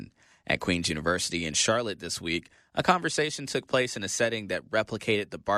At Queens University in Charlotte this week, a conversation took place in a setting that replicated the